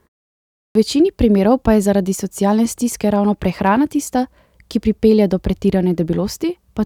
večini primerov pa je zaradi socialne stiske ravno prehrana tista, ki pripelje do pretirane debelosti, pa